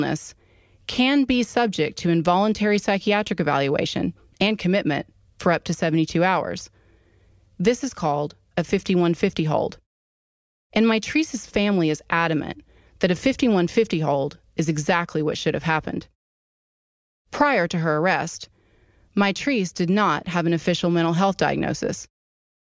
illness can be subject to involuntary psychiatric evaluation and commitment for up to 72 hours. This is called a 5150 hold. And Mitrice's family is adamant that a 5150 hold is exactly what should have happened. Prior to her arrest, Mitrice did not have an official mental health diagnosis.